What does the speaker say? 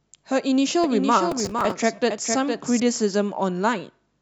her initial remarks attracted some criticism online